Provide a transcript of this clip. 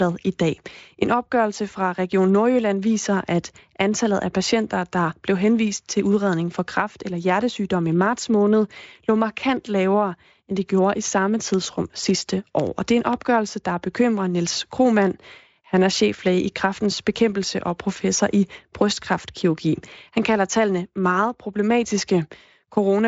i dag. En opgørelse fra Region Nordjylland viser, at antallet af patienter, der blev henvist til udredning for kræft eller hjertesygdom i marts måned, lå markant lavere, end det gjorde i samme tidsrum sidste år. Og det er en opgørelse, der bekymrer Niels Kromand, han er cheflæge i kraftens bekæmpelse og professor i brystkræftkirurgi. Han kalder tallene meget problematiske. Coronavirus